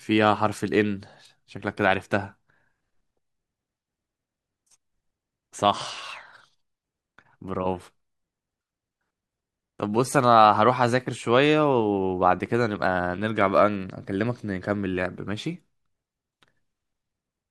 فيها حرف الان شكلك كده عرفتها صح برافو طب بص انا هروح اذاكر شوية وبعد كده نبقى نرجع بقى ن- اكلمك نكمل لعب ماشي